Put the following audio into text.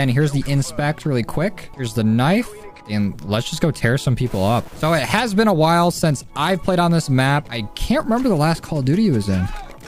here's the inspect really quick. Here's the the knife. And let's just go tear some people up. So it has been a while since I've played on this map. I can't remember the last Call of Duty was in.